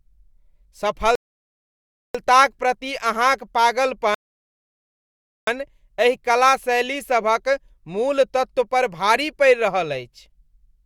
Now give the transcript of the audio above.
सफलताक प्रति अहाँक पागलपन एहि कला शैलीसभक मूलतत्व पर भारी पड़ि रहल अछि।